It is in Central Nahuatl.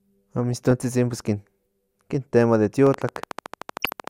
Huan mistontsitsin kin temoa de tiotlak